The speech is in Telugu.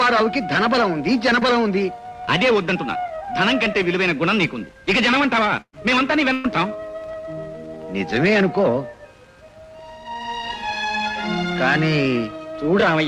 పాపారావుకి ధనబలం ఉంది జనబలం ఉంది అదే వద్దంటున్నా ధనం కంటే విలువైన గుణం నీకుంది ఇక జనం అంటావా మేమంతా నీ వెనకుంటాం నిజమే అనుకో కానీ చూడు